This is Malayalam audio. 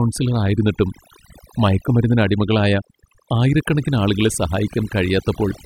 കൗൺസിലർ ആയിരുന്നിട്ടും, മയക്കുമരുന്നിന് അടിമകളായ ആയിരക്കണക്കിന് ആളുകളെ സഹായിക്കാൻ കഴിയാത്തപ്പോൾ